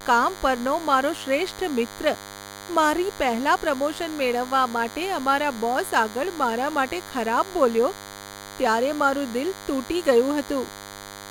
કામ પરનો મારો શ્રેષ્ઠ મિત્ર મારી પહેલાં પ્રમોશન મેળવવા માટે અમારા બોસ આગળ મારા માટે ખરાબ બોલ્યો ત્યારે મારું દિલ તૂટી ગયું હતું.